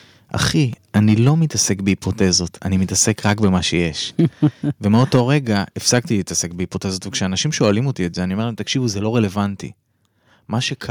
אחי, אני לא מתעסק בהיפותזות, אני מתעסק רק במה שיש. ומאותו רגע הפסקתי להתעסק בהיפותזות, וכשאנשים שואלים אותי את זה, אני אומר להם, תקשיבו, זה לא רלוונטי. מה שקרה